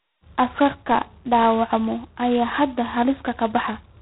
Askariga dhaawacmay ayaa hadda halis ka baxay.